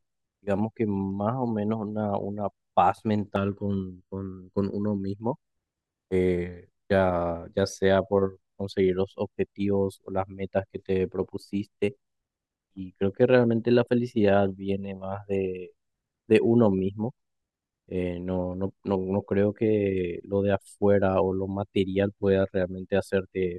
digamos que más o menos una, una paz mental con, con, con uno mismo, eh, ya, ya sea por conseguir los objetivos o las metas que te propusiste Y creo que realmente la felicidad viene más de, de uno mismo. Eh, no, no, no, no creo que lo de afuera o lo material pueda realmente hacerte